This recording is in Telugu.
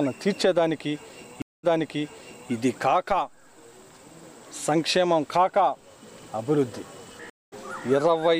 తీర్చేదానికి ఇది కాక సంక్షేమం కాక అభివృద్ధి ఇరవై